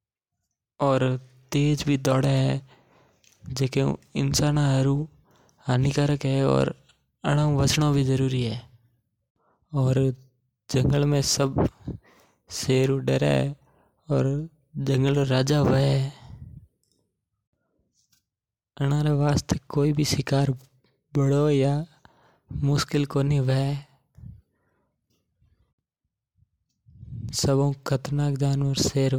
शेर जंगल रो राजा हवे सब जानवर शेर हू